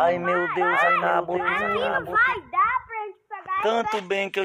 Ai meu Deus, acabou tudo. Aqui não vai dar. Tanto bem que eu